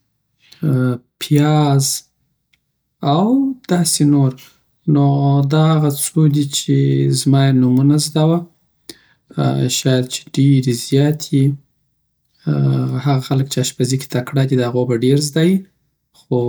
پیاز او داسی نور نو دا هغه څو دی چی زمایی نومونه زده وه هغه خلګ چی اشپزی کی تکړه دی دهغو به ډیر زده یی شاید چی ډیری زیاتی یی خو